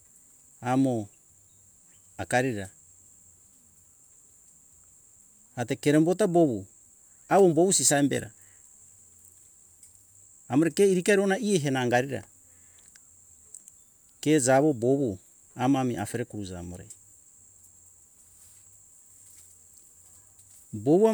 amo akarira ate kerem bota bowu awo bowu simam bera amore ke iri ke rona iri ke anga arira ke jawo bowu amami afere kurija amore bowu